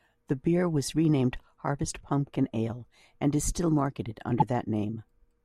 The beer was renamed "Harvest Pumpkin Ale" and is still marketed under that name.